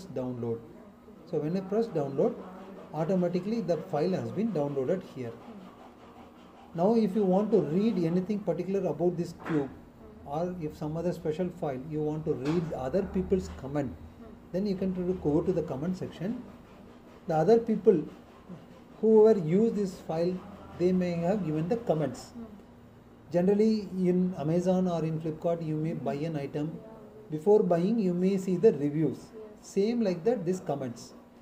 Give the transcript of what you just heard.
download so when i press download automatically the file has been downloaded here now if you want to read anything particular about this cube or if some other special file you want to read other people's comment then you can go to the comment section the other people whoever use this file they may have given the comments generally in amazon or in flipkart you may buy an item before buying you may see the reviews same like that this comments